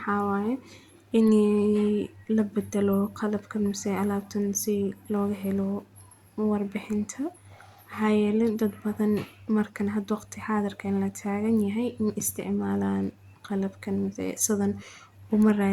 maxaaya inay la beddelo qalabkan misa alaabtani si looga helo warbixinta. Xayalin dad badan markaan ha doogti xaadar ka in la taagan yahay in isticmaalaan qalabkan misa sadan